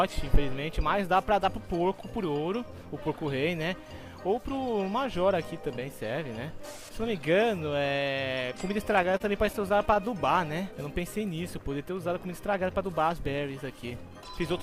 infelizmente, mas dá pra dar pro porco por ouro, o porco rei, né? Ou pro major aqui também serve, né? Se não me engano, é... comida estragada também pode ser usada pra adubar, né? Eu não pensei nisso, poderia ter usado comida estragada pra adubar as berries aqui. Fiz outro